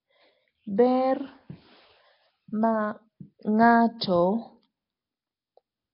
Ber ma ng'ato